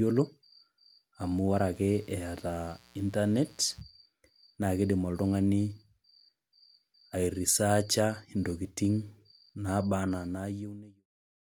amu ore ake eeta internet, na kidim oltung'ani ai researcher intokiting naba enaa nayieu neyiolou,